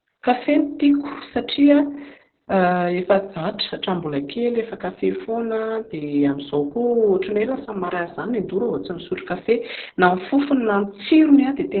Kafe no tiako satria efa zatra hatramin'ny mbola kely efa kafe foana dia amin'izao koa ohatran'ny hoe marary izany ny an-doha raha vao tsy misotro kafe, na ny fofony na ny tsirony a dia